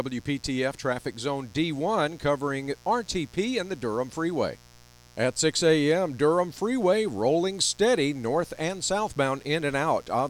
WPTF Traffic Zone D1 covering RTP and the Durham Freeway. At 6 a.m., Durham Freeway rolling steady north and southbound in and out of